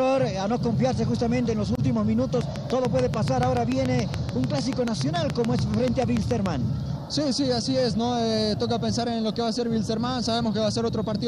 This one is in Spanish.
error, a no confiarse justamente en los últimos minutos, todo puede pasar. Ahora viene un clásico nacional como es frente a Wilstermann. Sí, sí, así es, ¿no? Eh, toca pensar en lo que va a ser Wilstermann, sabemos que va a ser otro partido